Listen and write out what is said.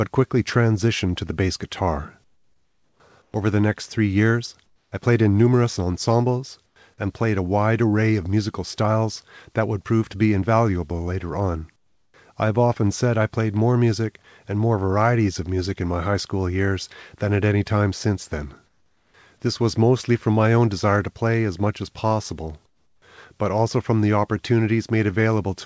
but quickly transitioned to the bass guitar. Over the next three years, I played in numerous ensembles and played a wide array of musical styles that would prove to be invaluable later on. I have often said I played more music and more varieties of music in my high school years than at any time since then. This was mostly from my own desire to play as much as possible, but also from the opportunities made available to